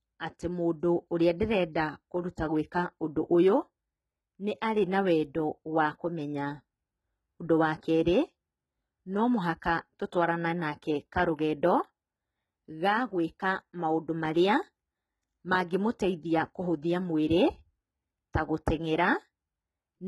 atĩ mũndũ ũrĩa ndĩrenda kũruta gwĩka ũndũ ũyũ, nĩ arĩ na wendo wa kũmenya. Ũndũ wa kerĩ, no mũhaka tũtwarane nake karũgendo, ga gwĩka maũndũ marĩa, mangĩmũteithia kũhũthia mwĩrĩ, ta gũteng'era,